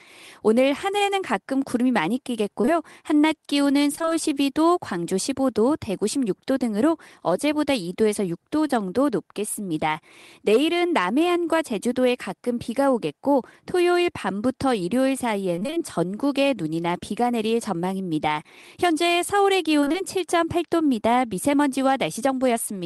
오늘 하늘에는 가끔 구름이 많이 끼겠고요. 한낮 기온은 서울 12도, 광주 15도, 대구 16도 등으로 어제보다 2도에서 6도 정도 높겠습니다. 내일은 남해안과 제주도에 가끔 비가 오겠고 토요일 밤부터 일요일 사이에는 전국에 눈이나 비가 내릴 전망입니다. 현재 서울의 기온은 7.8도입니다. 미세먼지와 날씨 정보였습니다.